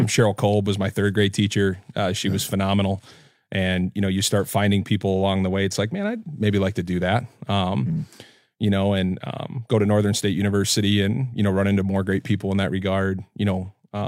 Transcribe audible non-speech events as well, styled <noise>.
<laughs> Cheryl Kolb was my third grade teacher. Uh, she was phenomenal. And, you know, you start finding people along the way. It's like, man, I'd maybe like to do that. Mm-hmm. You know, and um, go to Northern State University and, you know, run into more great people in that regard, you know.